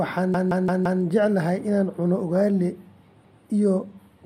Waxaan jeclahay in aan cuno ugaali iyo